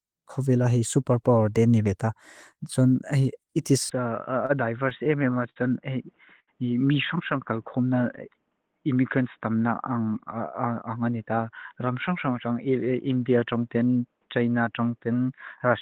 khuvela hi super power deni leita. Chun hi, it is a diverse eme ma chun hi mi shong shong kal khomna immigrants tam na angani ta. Ram shong shong shong, India chong ten, China chong ten, Russia chong